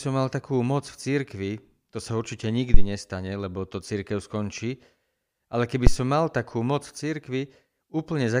som mal takú moc v cirkvi, to sa určite nikdy nestane, lebo to církev skončí, ale keby som mal takú moc v cirkvi, úplne